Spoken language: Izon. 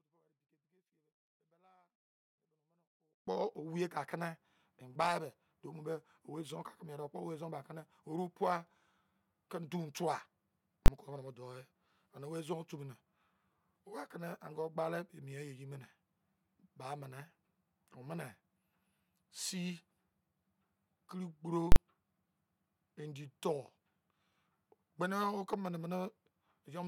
kpo wi ye kake ne em gba de we izon ka keme oni pai ken do tuwa a ne me izon otu me ne wo ke ne ongu gbale ke emi mien ye emi ne gba me ne omene si, kiri gboro indi dou wene o ke mene mene yo